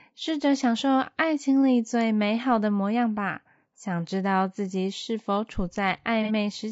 试着享受爱情里最美好的模样吧。想知道自己是否处在暧昧时